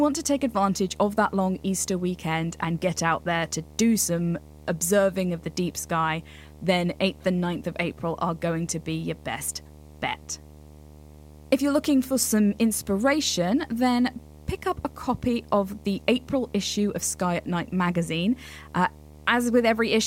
want to take advantage of that long Easter weekend and get out there to do some observing of the deep sky, then 8th and 9th of April are going to be your best bet. If you're looking for some inspiration, then pick up a copy of the April issue of Sky at Night magazine. Uh, as with every